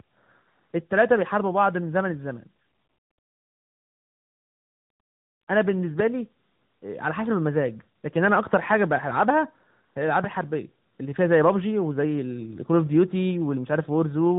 التلاته بيحاربوا بعض من زمن الزمن انا بالنسبه لي إيه، على حسب المزاج لكن انا اكتر حاجه بلعبها هي الالعاب الحربيه اللي فيها زي بابجي وزي الكول اوف ديوتي والمش عارف وور زون